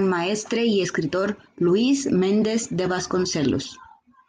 maestre y escritor Luís Mendes de Vasconcelos.